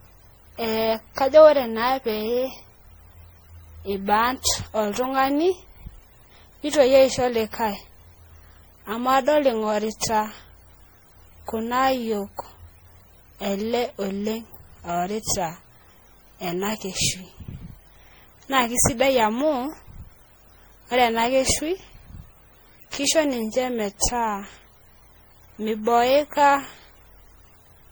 kajo ore naa pee eibant oltungani nitoki aisho likae amu adol ajo ingorita kuna ayiok ele oleng oorita ena keshui naa kisidai amu ore ena keshui kisho ninche metaa miboeka.